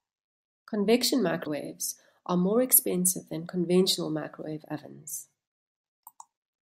Convection microwaves are more expensive than conventional microwave ovens.